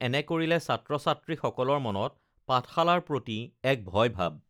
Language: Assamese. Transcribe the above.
এনে কৰিলে ছাত্ৰ ছাত্ৰী সকলৰ মনত পাঠশালাৰ প্ৰতি এক ভয় ভাৱ